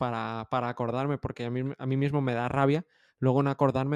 para, acordarme, porque a mí, a mí mismo me da rabia luego no acordarme de